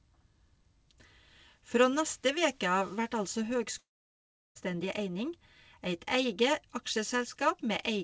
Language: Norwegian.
Frå neste veke av vert altså høgskulen sjølvstendig eining, eit eige aksjeselskap med